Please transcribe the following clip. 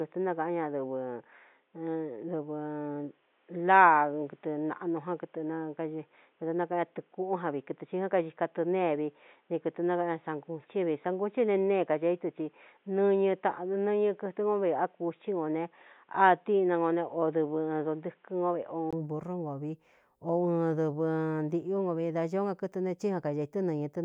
kɨ̄tɨ nákaꞌan ña dɨvɨ lá nɨɨ naꞌnu ján kɨtɨ nakaꞌan ñatɨ̄ꞌɨ kûꞌún a vi kɨtɨ xikán kaika tɨꞌnévi ni kɨ̄tɨ nákaꞌan ña sangūnchín vi sangunchin ne neé kayaí tu ci nɨñɨ tanɨñɨ kɨtɨ ngoo veꞌá kuxí nō ne atína n né o dɨvɨ ɨ dontɨkɨn no veꞌon burrú ngo vi o ɨn dɨvɨ ntīꞌú ngo vi da ñoó ka kɨtɨ ne chɨ a kañai tɨ́ nɨñɨ